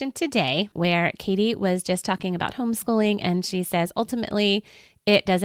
today where Katie was just talking about homeschooling, and she says ultimately it doesn't